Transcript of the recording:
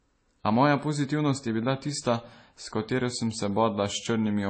A moja pozitivnost je bila tista, s katero sem se bodla s črnimi